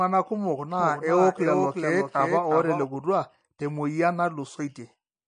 kumok naa eok lelo keek apa ootelekutua temwueyian naatulusoitie